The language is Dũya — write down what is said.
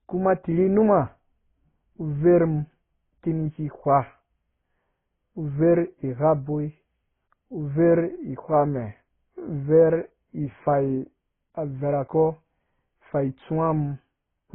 kuma tirhi numa uver mum kinigwigwa uver ughaboi over ighwa mee over i fai a vera kɔɔ fai tsuwa mum